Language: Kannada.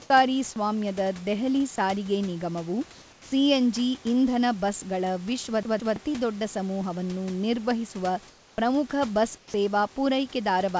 ಸರ್ಕಾರಿ ಸ್ವಾಮ್ಯದ ದೆಹಲಿ ಸಾರಿಗೆ ನಿಗಮವು ಸಿಎನ್‌ಜಿ-ಇಂಧನ ಬಸ್‌ಗಳ ವಿಶ್ವದ ಅತಿದೊಡ್ಡ ಸಮೂಹವನ್ನು ನಿರ್ವಹಿಸುವ ಪ್ರಮುಖ ಬಸ್ ಸೇವಾ ಪೂರೈಕೆದಾರವಾಗಿದೆ.